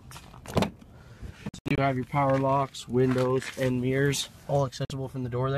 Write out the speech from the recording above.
So you do have your power locks, windows, and mirrors all accessible from the door